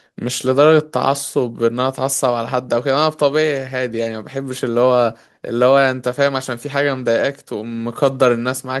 مش لدرجة تعصب ان انا اتعصب على حد او كده انا بطبيعي هادي يعني ما بحبش اللي هو اللي هو انت فاهم عشان في حاجة مضايقاك تقوم مقدر الناس معاك